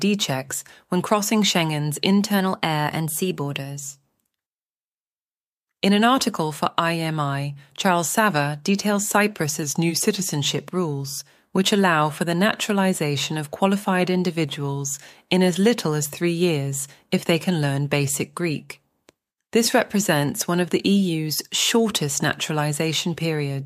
checks when crossing Schengen's internal air and sea borders. In an article for IMI, Charles Sava details Cyprus's new citizenship rules, which allow for the naturalization of qualified individuals in as little as three years if they can learn basic Greek. This represents one of the EU's shortest naturalisation periods.